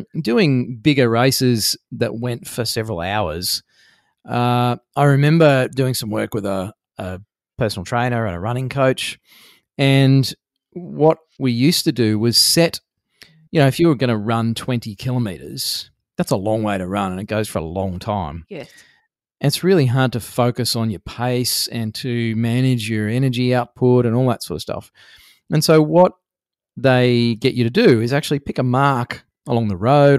doing bigger races that went for several hours, uh, I remember doing some work with a, a personal trainer and a running coach. And what we used to do was set, you know, if you were going to run 20 kilometers, that's a long way to run and it goes for a long time. Yes. it's really hard to focus on your pace and to manage your energy output and all that sort of stuff. And so, what they get you to do is actually pick a mark along the road